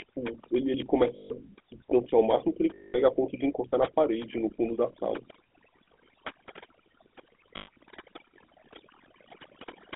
tipo. Ele, ele começa a se distanciar ao máximo que ele consegue a ponto de encostar na parede no fundo da sala.